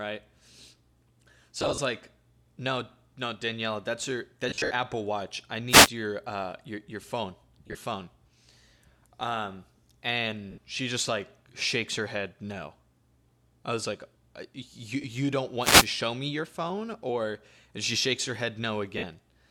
right? So I was like, no, no, Daniela, that's your that's your Apple Watch. I need your uh your your phone, your phone. Um, and she just like shakes her head no. I was like, uh, you you don't want to show me your phone, or and she shakes her head no again,